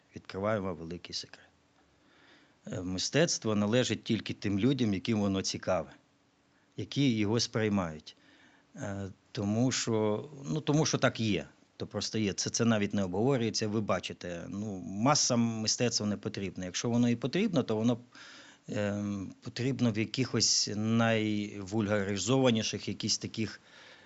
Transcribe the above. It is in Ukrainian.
Відкриваємо великий секрет. Е, мистецтво належить тільки тим людям, яким воно цікаве, які його сприймають. Е, тому що ну, тому що так є то тобто просто є. Це це навіть не обговорюється. Ви бачите, ну маса мистецтва не потрібна. Якщо воно і потрібно, то воно е, потрібно в якихось найвульгаризованіших, якісь таких,